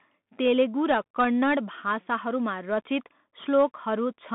तेलुगु र कन्नड भाषाहरूमा रचित श्लोकहरू